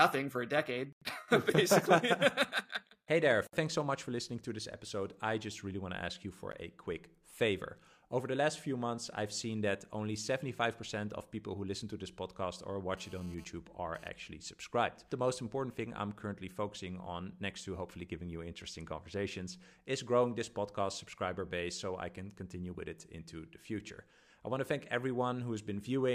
nothing for a decade, basically. hey there, thanks so much for listening to this episode. I just really want to ask you for a quick favor. Over the last few months, I've seen that only 75% of people who listen to this podcast or watch it on YouTube are actually subscribed. The most important thing I'm currently focusing on, next to hopefully giving you interesting conversations, is growing this podcast subscriber base so I can continue with it into the future. I want to thank everyone who has been viewing